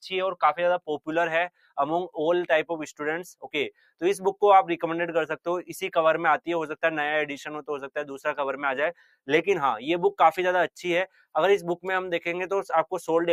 अच्छी है और काफ़ी ज़्यादा पॉपुलर है among all type of students okay तो इस बुक को आप रिकमेंडेड कर सकते हो इसी कवर में आती है हो सकता है नया एडिशन हो तो हो सकता है दूसरा कवर में आ जाए लेकिन हाँ ये बुक काफ़ी ज़्यादा अच्छी है अगर इस बुक में हम देखेंगे तो आपको सोल्ड